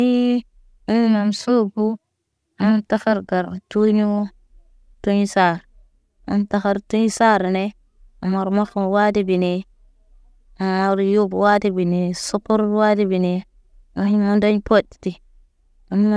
binii, iŋg mam suugu, am takhar gar curi ɲu. Teɲ sa an, ɗaŋg takharti sar ne, amo morfu wadi bine. Hariyo wadi bine, sukuru wadi bine, haɲ mondaɲ pət ti. A